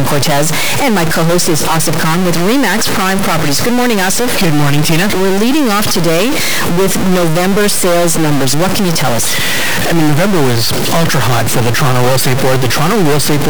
Cortez and my co host is Asif Khan with REMAX Prime Properties. Good morning, Asif. Good morning, Tina. We're leading off today with November sales numbers. What can you tell us? I mean, November was ultra hot for the Toronto Real Estate Board. The Toronto Real Estate